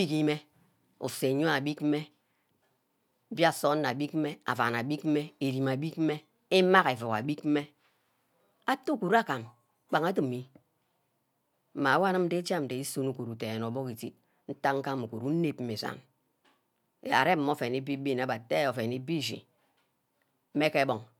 agbigi mmeh, asor eyio egbih meh, biase onor agbid meh, auana agbi meh, erima agbid meh, ima gee euuro agbid meh, atteh uguru agam, gba adumi, mma wor anim akuba kube anor arear, igeri ka anor akiba, gbana, bana, ntag meyene uguru agam, meyene agam uguru enwe awor mmeh onor auan good agama onor denneh, irimi aku izome mmeh usor, biase onor, biaka onor, mmageh eyio atene wor akene ouen wor abbe areme nga abbe akene wor aseh, asa meh asa agwe areme meh areme, irene gee mang uguru ashiga amang uguru ashiga, onor wu-chi gameh mme ga ameh ure, irem gear mmu iremi gaha arear